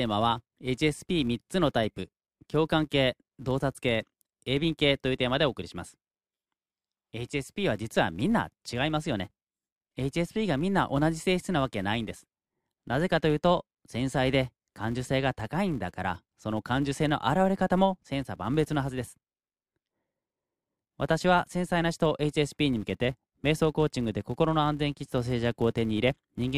ーマは HSP3 つのタイプ共感系洞察系鋭敏系というテーマでお送りします HSP は実はみんな違いますよね HSP がみんな同じ性質なわけないんですなぜかというと繊細で感受性が高いんだからその感受性の現れ方も千差万別のはずです私は繊細な人 HSP に向けて瞑想コーチングで心の安全基地と静寂を手に入れ人間